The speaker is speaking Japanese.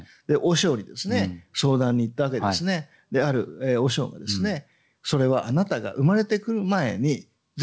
で、和尚にですね、うん、相談に行ったわけですね。で、ある、えー、和尚がですね、それはあなたが生まれてくる前に、